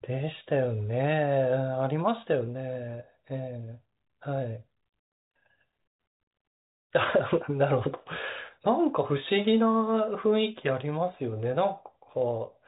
でしたよね。うんありましたよね。ええ、はい。なるほど。なんか不思議な雰囲気ありますよね。なんか、